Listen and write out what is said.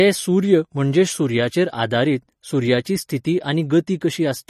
सूर्य म्हणजे सुर्याचेर आदारीत, सुर्याची स्थिती आनी गती कशी आसता.